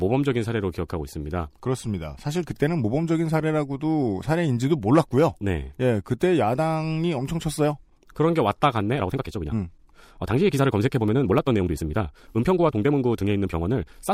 모범적인 사례로 기억하고 있습니다. 그렇습니다. 사실 그때는 모범적인 사례라고도 사례인지도 몰랐고요. 네. 예, 그때 야당이 엄청 쳤어요. 그런 게 왔다 갔네라고 생각했죠, 그냥. 음. 어, 당시의 기사를 검색해 보면은 몰랐던 내용도 있습니다. 은평구와 동대문구 등에 있는 병원을 사스